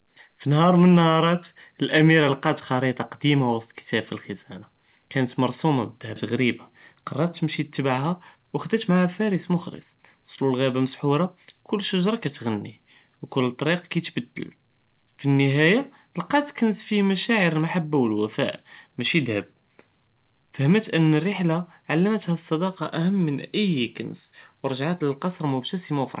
פי נהאר מן אלנהאראת אלאמירה לאקת חריטה קדימה ווסט כתאב פי אלח'זאנה, קנת מרסומה בלהזהב, ג'ריבה, קררת תמשי תתבעהא, ו ח'דאת מעאיה פארס מחלס, ווסלו לג'אבה מסחורא, קול שג'רה קתג'ני, וקול אלטריק קיתבדל, פי אלנהאיה לאקת כנז פי משאעיר אלמחבה ואלוופא מאשי זהב, פהמאת אן אלריחלה עלמתה אססדאקה אחשם מן איי כנז, ורג'עת ללקסר מבתסמה